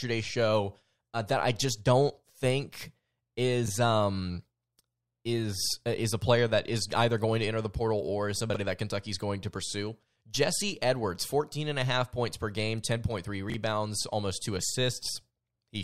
yesterday's show uh, that I just don't think is um, is uh, is a player that is either going to enter the portal or is somebody that Kentucky's going to pursue Jesse Edwards, 14 and a half points per game, 10.3 rebounds, almost two assists. He